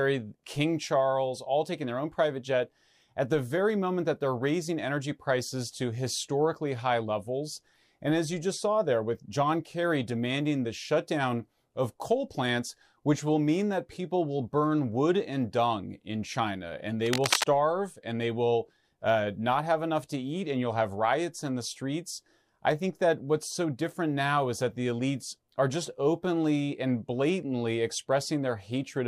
King Charles, all taking their own private jet at the very moment that they're raising energy prices to historically high levels. And as you just saw there with John Kerry demanding the shutdown of coal plants, which will mean that people will burn wood and dung in China and they will starve and they will uh, not have enough to eat and you'll have riots in the streets. I think that what's so different now is that the elites are just openly and blatantly expressing their hatred